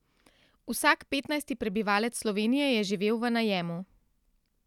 Vsak petnajsti prebivalec Slovenije je živel v najemu.